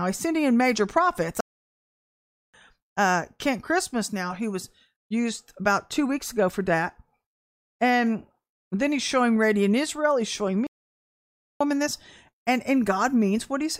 he's sending in major prophets i uh, kent christmas now he was used about two weeks ago for that and then he's showing Radiant Israel. He's showing me. woman this. And, and God means what he